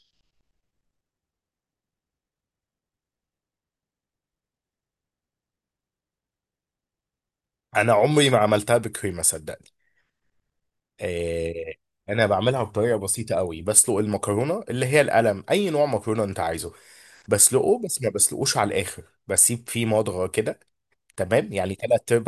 أنا عمري ما عملتها بكريمة صدقني آه، انا بعملها بطريقه بسيطه قوي بسلق المكرونه اللي هي القلم اي نوع مكرونه انت عايزه بسلقه بس ما بسلقوش على الاخر بسيب فيه مضغه كده تمام يعني تلات ارباع